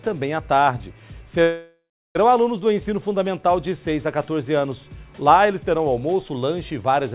também à tarde. Serão alunos do ensino fundamental de 6 a 14 anos. Lá eles terão almoço, lanche e várias